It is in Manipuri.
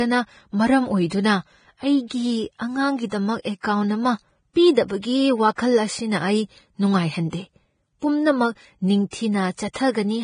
ꯈꯔꯅ ꯃꯔꯝ ꯑꯣꯏꯗꯨꯅ ꯑꯩꯒꯤ ꯑꯉꯥꯡꯒꯤꯗꯃꯛ ꯑꯦꯀꯥꯎꯟꯠ ꯑꯃꯥ ꯄꯤꯗꯕꯒꯤ ꯋꯥꯈꯜ ꯑꯁꯤꯅ ꯑꯩ ꯅꯨꯡꯉꯥꯏꯍꯟꯗꯦ, ꯄꯨꯝꯅꯃꯛ ꯅꯤꯡꯊꯤꯅ ꯆꯠꯊꯒꯅꯤ